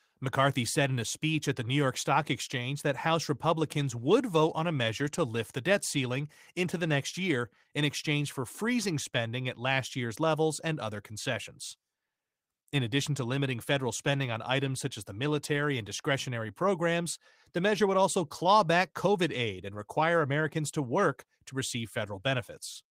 McCarthy said in a speech at the New York Stock Exchange that House Republicans would vote on a measure to lift the debt ceiling into the next year in exchange for freezing spending at last year's levels and other concessions. In addition to limiting federal spending on items such as the military and discretionary programs, the measure would also claw back COVID aid and require Americans to work to receive federal benefits.